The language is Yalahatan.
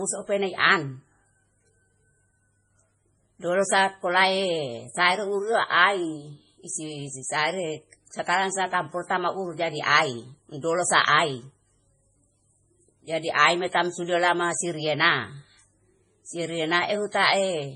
upene an. Dolo sa polae saeru ulua ai isi saire sakarang sakampol tama uru jadi ai, dolo sa ai jadi ai me tam suda lama siriena siriena ehu tae